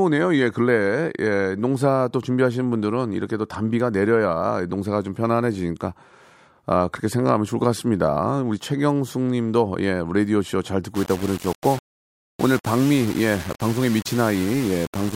오네요. 예, 근래 예, 농사 또 준비하시는 분들은 이렇게 또 단비가 내려야 농사가 좀 편안해지니까 아, 그렇게 생각하면 좋을 것 같습니다. 우리 최경숙 님도 예, 라디오 쇼 잘 듣고 있다 고 보내 주셨고 오늘 방미 예, 방송에 미친 아이 예, 방송에